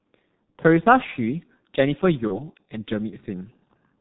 Teresa Hsu Jennifer Yeo and Jamit Singh